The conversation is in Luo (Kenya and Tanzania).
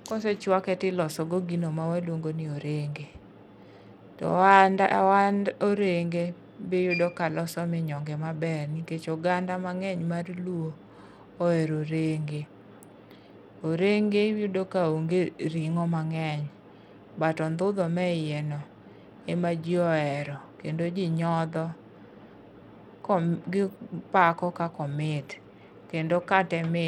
Kosechwake to iloso go gino ma ilwongo ni orenge. To ohand, ohand orenge, biyudo ka loso manyonge maber. Nikech oganda mang'eny mar luo ohero orenge. Orenge iyudo ka onge ring'o mang'eny. But ondhudho mae iye no, ema ji ohero, kendo ji nyodho gipako kaka omit. Kendo kate